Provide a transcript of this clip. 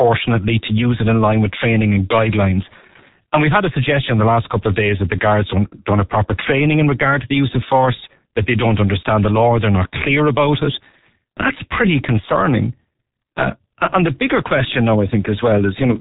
proportionately, to use it in line with training and guidelines. And we've had a suggestion in the last couple of days that the guards don't, don't have proper training in regard to the use of force, that they don't understand the law, they're not clear about it. that's pretty concerning. And the bigger question now, I think, as well, is you know,